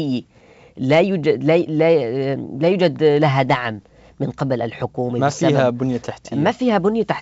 لا يوجد لا, لا, لا يوجد لها دعم من قبل الحكومة ما فيها بنية تحتية ما فيها بنية